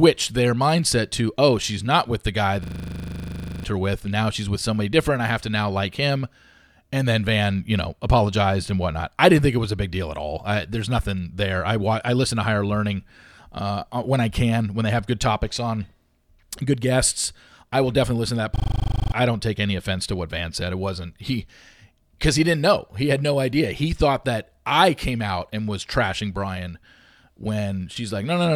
switch their mindset to, oh, she's not with the guy that her with. And now she's with somebody different. I have to now like him. And then Van, you know, apologized and whatnot. I didn't think it was a big deal at all. I, there's nothing there. I, I listen to Higher Learning uh, uh, when I can, when they have good topics on, good guests. I will definitely listen to that I don't take any offense to what Van said. It wasn't he because he didn't know. He had no idea. He thought that I came out and was trashing Bryan when she's like, no, no, no,